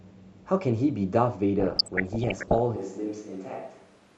how can he be Darth Vader when he has all his limbs intact